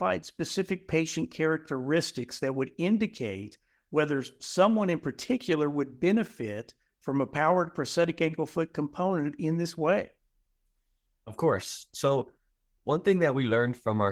specific patient characteristics that would indicate whether someone in particular would benefit from a powered prosthetic ankle foot component in this way? Of course. So, one thing that we learned from our